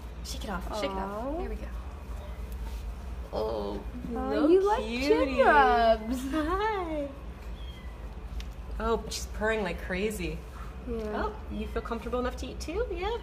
Shake it off. Aww. Shake it off. Here we go. Oh, oh you like chin rubs. Hi. Oh, she's purring like crazy. Yeah. Oh, you feel comfortable enough to eat too? Yeah.